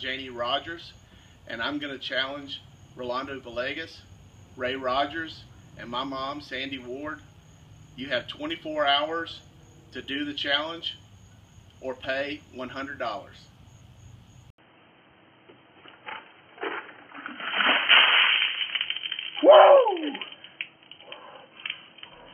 Janie Rogers, and I'm going to challenge Rolando Villegas, Ray Rogers, and my mom, Sandy Ward. You have 24 hours to do the challenge or pay $100. Whoa!